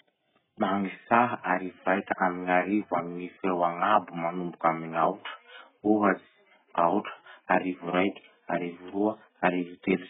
Magnisaha arivo raiky amy gn'arivo amy gny feo agnabo manomboky amy gn'aotra. Ohatsy: aotra, arivo raiky, arivo roa, arivo,